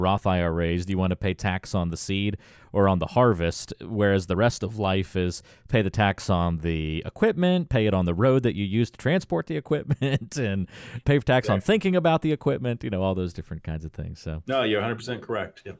Roth IRAs. Do you want to pay tax on the seed or on the harvest? Whereas the rest of life is pay the tax on the equipment, pay it on the road that you use to transport the equipment, and pay tax exactly. on thinking about the equipment, you know, all those different kinds of things. So, no, you're 100% correct. Yeah